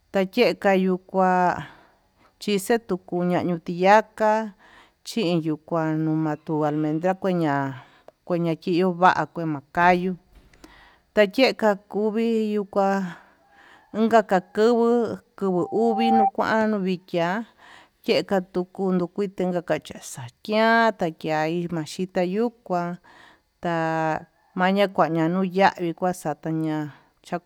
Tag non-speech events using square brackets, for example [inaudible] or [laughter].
Tayeka ñuu kuá tixeku ñukuña tuu tiyaká, chingatuña ño'o almendra [noise] koña konachio ma'a kuu makayu takeka kuvii yuu kuá unka kakuvu kuuvu uvii nukuá anuu viya'a, yeka tuku nukuiti chenka kaxa'a kian makeí maxhita yuku kuan ya'a maya kaya nuu yavii kaxataña, chakua